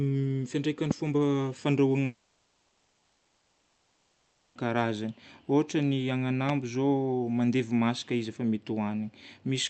Ny fiantraikan'ny fomba fandrahoagna isankarazany. Ohatra agnanambo izao mandevy masaka izy efa mety hohanigny. Misy